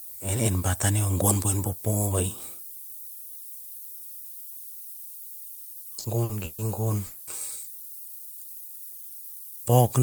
En en ba taneo gon voen po poh wei, gon gi gon pok